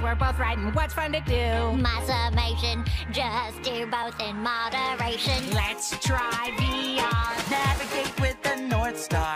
we're both right and what's fun to do. My summation, just do both in moderation. Let's try VR. Navigate